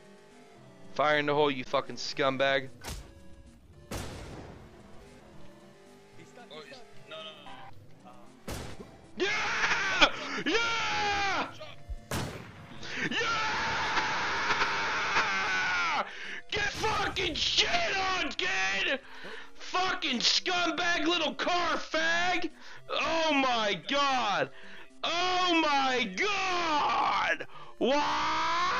Fire in the hole, you fucking scumbag. He's stuck, oh, he's stuck. Oh, he's, no, no, no. Um. Yeah! Yeah! Yeah! Get fucking shit on, kid! Fucking scumbag little car fag! Oh my god! Oh my god! What?